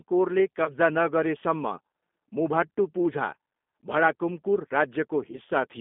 त्रावनकोरले कब्जा नगरेसम्म मुभाट्टुपुझा भडाकुमकुर राज्यको हिस्सा